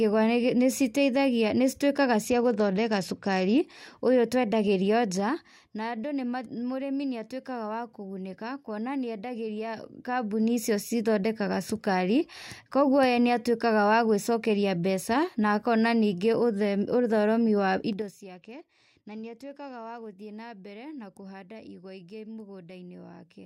kĩgwa nĩciteithagia, nĩcituĩkaga cia gũthondeka cukari, ũyũ twendagĩrio nja, na andũ nĩ, mũrĩmi nĩatuĩkaga wa kũgunĩka, kuona nĩendagĩria kambũni icio cithondekaga cukari. Koguo ye nĩatuĩkaga wa gwĩcokeria mbeca, na akona ningĩ ũtheremi wa indo ciake, na nĩatuĩkaga wa gũthiĩ na mbere na kũhanda igwa ingĩ mũgũnda-inĩ wake.